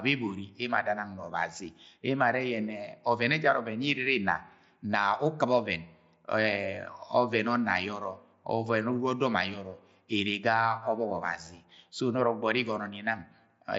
bebori ada nana na ọbazi, emo arẹ yẹnẹ ọvẹn, ẹjara ọvẹn ye ire irina na ukɨp ọvẹn, ọvẹn ạnnẹ ayọrọ uru ọdọm ayọrọ ere ga ọbọk ọbazi, so nọrọ gbọgbọri igo̱nọ ni nang